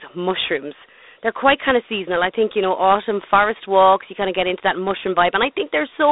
mushrooms. They're quite kind of seasonal. I think, you know, autumn forest walks, you kind of get into that mushroom vibe. And I think they're so